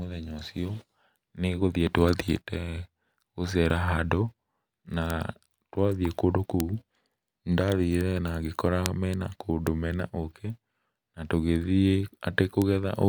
mũthenya ũcio nĩ gũthiĩ twathiĩte gũcera handũ na twathiĩ kũndũ kũu nĩ ndathire mena kũndũ mena ũkĩ na tũhĩthiĩ atĩ kũgetha